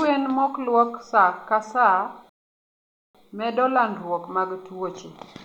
gwen mokluok saa ka saa medo landruok mag tuoche